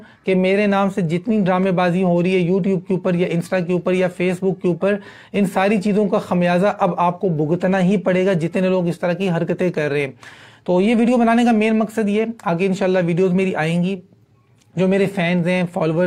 कि मेरे नाम से जितनी ड्रामेबाजी हो रही है यूट्यूब के ऊपर या इंस्टा के ऊपर या फेसबुक के ऊपर इन सारी चीज़ों का खमियाजा अब आपको भुगतना ही पड़ेगा जितने लोग इस तरह की हरकतें कर रहे हैं तो ये वीडियो बनाने का मेन मकसद ये आगे इन वीडियोज़ मेरी आएंगी जो मेरे फैंस हैं फॉलोअर्स